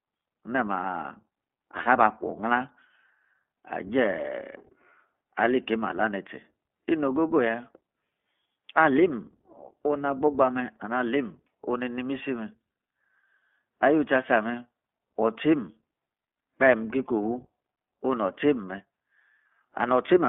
na'ama aha ba kwor ngla ajie alikeim ala netche inogogo ya. Aleim oon na gbogba me and aleim oni ni misi me. Agu tchi asame otcheim kpem ki kofu onu noor ocheim me. And ocheim